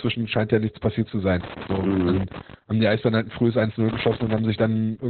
dazwischen scheint ja nichts passiert zu sein. So, mhm. dann haben die Eisbären halt ein frühes 1-0 geschossen und haben sich dann